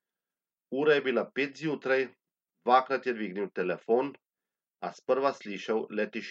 Ura je bila pet zjutraj, dvakrat je dvignil telefon, a sprva slišal le